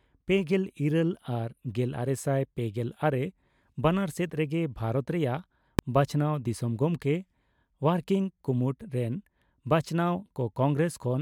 ᱯᱮᱜᱮᱞ ᱤᱨᱟᱹᱞ ᱟᱨ ᱜᱮᱞᱟᱨᱮᱥᱟᱭ ᱯᱮᱜᱮᱞ ᱟᱨᱮ ᱵᱟᱱᱟᱨ ᱥᱮᱫ ᱨᱮᱜᱮ ᱵᱷᱟᱨᱚᱛ ᱨᱮᱭᱟᱜ ᱵᱟᱪᱷᱱᱟᱣ ᱫᱤᱥᱚᱢ ᱜᱚᱢᱠᱮ, ᱚᱣᱟᱨᱠᱤᱝ ᱠᱩᱢᱩᱴ ᱨᱮᱱ ᱵᱟᱪᱟᱣᱱᱟᱣ ᱠᱚ ᱠᱚᱝᱜᱨᱮᱥ ᱠᱷᱚᱱ